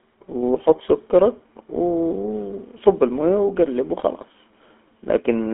وحط سكرك، و صب المويه وجلب و خلاص، لكن